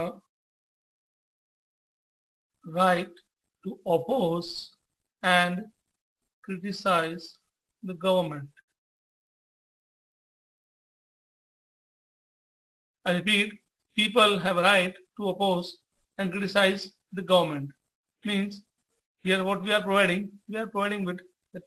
right to oppose and criticize the government. I repeat, people have a right to oppose and criticize the government. Means here what we are providing, we are providing with that